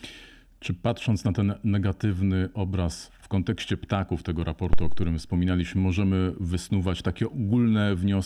Czy patrząc na ten negatywny obraz w kontekście ptaków tego raportu, o którym wspominaliśmy, możemy wysnuwać takie ogólne wnioski